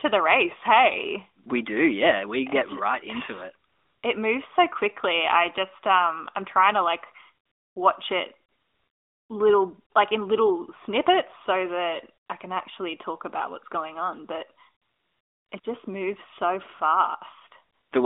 the race, hey? We do, yeah. We get right into it. It moves so quickly. I just um I'm trying to like watch it little like in little snippets so that I can actually talk about what's going on, but it just moves so fast. The